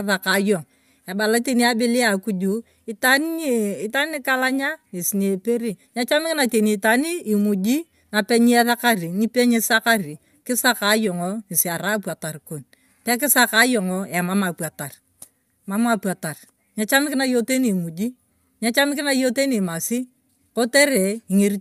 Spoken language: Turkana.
kisaka yong' ebala teni abilia akuju itaan nii itaan nikalanu ng'esi nyepepi nyechamikina teni itaani imuji napenyesakari nipenyesakari. kiraka yong'o ng'esi arai apwatar kon pe kiraka yong'o emama apwatari mam apwatar nyechamikina yong teni imuji. nyechamikina yona